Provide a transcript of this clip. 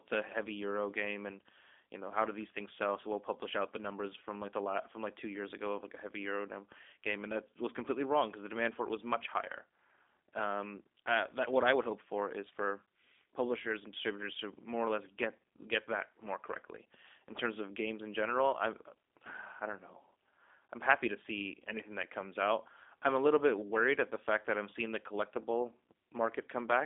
it's a heavy euro game and you know how do these things sell so we'll publish out the numbers from like the la- from like two years ago of like a heavy euro game and that was completely wrong because the demand for it was much higher um, uh, that what I would hope for is for publishers and distributors to more or less get get that more correctly in terms of games in general. I I don't know. I'm happy to see anything that comes out. I'm a little bit worried at the fact that I'm seeing the collectible market come back.